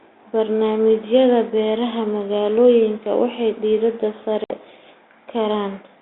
Barnaamijyada beeraha magaalooyinka waxay diiradda saari karaan